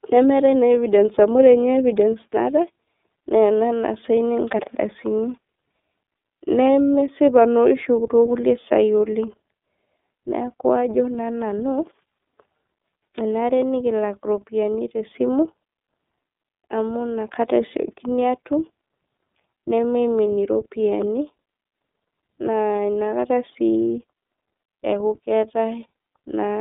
nemeetai naa evidence naatae amu ore nye ena evidence naatae naisigni nkardasini nemesipa oleng kenare nikilak ropiyani tesimu amu nakata mimin iropiyiani na nakata na eetae